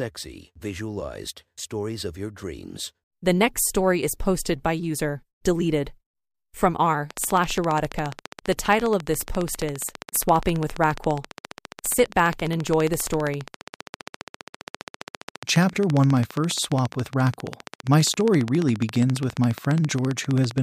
sexy, visualized stories of your dreams. The next story is posted by user deleted from r slash erotica. The title of this post is Swapping with Raquel. Sit back and enjoy the story. Chapter 1 My First Swap with Raquel. My story really begins with my friend George, who has been